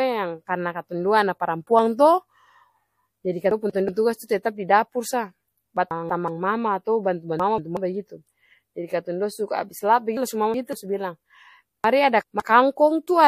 yang karna katong dua ana parampuan to jadi katong dua pung tugas tetap didapor sa, batamang mama to bantu-bantu mama bagitu. Jadi katong dua abis lap bagitu langsung mama su bilang mari ada kangkong tuh